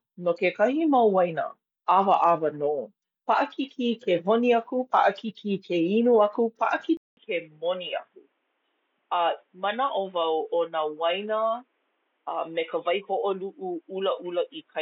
No kekahi mau waina, ʻawaʻawa nō. Paʻakikī ke honi aku, paʻakikī ke inu aku, paʻakikī ke moni aku. A manaʻo wau ʻo nā waina me ka waihoʻoluʻu ʻulaʻula